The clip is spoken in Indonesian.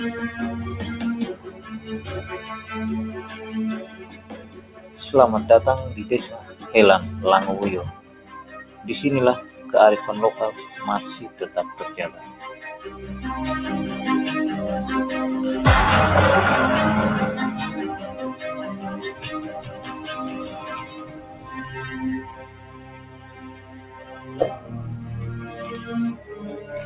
Selamat datang di Desa Helan Languwuyo. Disinilah kearifan lokal masih tetap terjaga.